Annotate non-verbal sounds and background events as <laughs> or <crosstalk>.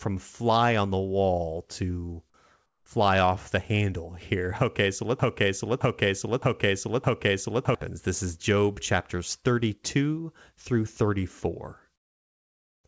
from fly on the wall to fly off the handle <laughs> here. Okay, so let's happens. This is Job chapters 32 through 34.